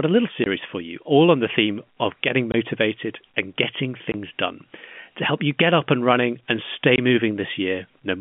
a little series for you, all on the theme of getting motivated and getting things done to help you get up and running and stay moving this year, no